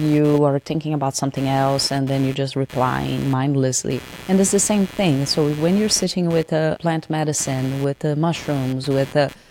you are thinking about something else and then you're just replying mindlessly and it's the same thing so when you're sitting with a plant medicine with a mushrooms with a